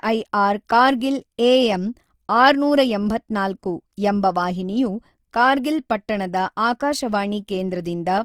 AIR Kargil AM ಆರುನೂರ ಎಂಬತ್ತ್ನಾಲ್ಕು ಎಂಬ ವಾಹಿನಿಯು ಕಾರ್ಗಿಲ್ ಪಟ್ಟಣದ ಆಕಾಶವಾಣಿ ಕೇಂದ್ರದಿಂದ